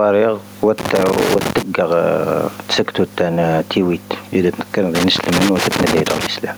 ⵡⴰⵔⵉⵇ, ⵡⴰⵜⵉⴳⴰⵔ ⵜⵙⵉⴽⵜⵓ ⵜⴰⵏ ⵜⵉⵉⵡⵉⵜ, ⵢⵓⴷⴻⵜ ⵏⴰ ⴽⴰⵏⴷⵉⵏ ⵉⵙⵍⵉⵎⵉⵏ ⵡⴰⵜⴻⵜ ⵏⵉⵍⴻ ⴷⴰⵔ ⵍⵉⵙⴰ.